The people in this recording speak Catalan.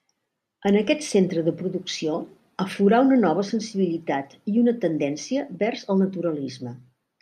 En aquest centre de producció aflorà una nova sensibilitat i una tendència vers el naturalisme.